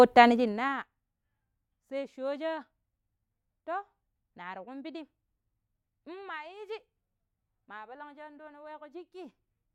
tannaji naa? se shoojee? To, naar ɗumpiɗim maa yiiji, maa palang shi anɗoono̱ weeƙo shikki